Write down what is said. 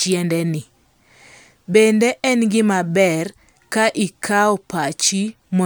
chiendeni. Bende en gima ber ka ikawo pachi